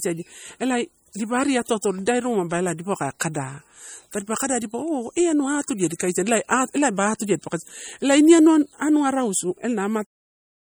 dia elae dipa ari ato atorui, idai ruma ba dipauwa kai kada. Tadipa kada dipauwa'o'eanua atudia di kaisaidia ela, elai ba atudia dipa kaisaidia, ela ini anuarasu ela na amataelae